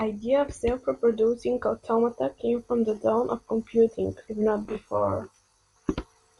idea of self-reproducing automata came from the dawn of computing, if not before.